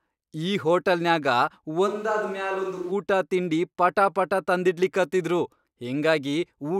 ಈ ಹೋಟಲನ್ಯಾಗ ಒಂದಾದ್ ಮ್ಯಾಲೊಂದ್ ಊಟಾ ತಿಂಡಿ ಪಟಾಪಾಟಾ ತಂದಿಡ್ಲಿಕತ್ತಿದ್ರು, ಹಿಂಗಾಗಿ